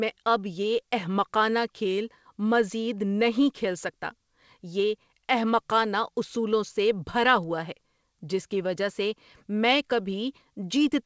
میں اب یہ احمقانہ کھیل مزید نہیں کھیل سکتا۔ یہ احمقانہ اصولوں سے بھرا ہوا ہے جس کی وجہ سے میں کبھی جیتتا